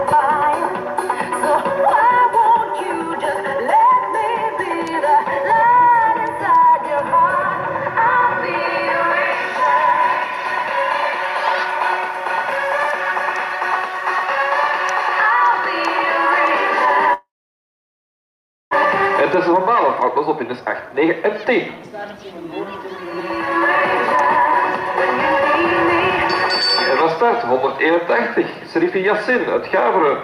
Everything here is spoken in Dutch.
tussen van Balen houdt op in 8, 9 en 10. En van start 181, Serifi Yassin uit Gaveren